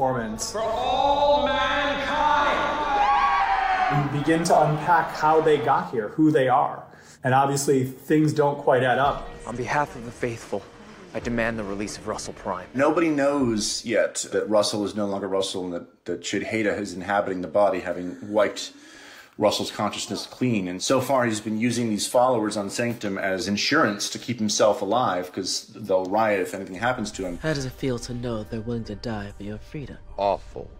performance. For all mankind you begin to unpack how they got here, who they are. And obviously, things don't quite add up. On behalf of the faithful, I demand the release of Russell Prime. Nobody knows yet that Russell is no longer Russell and that, that Sheidheda is inhabiting the body, having wiped Russell's consciousness clean. And so far, he's been using these followers on Sanctum as insurance to keep himself alive because they'll riot if anything happens to him. How does it feel to know they're willing to die for your freedom? Awful.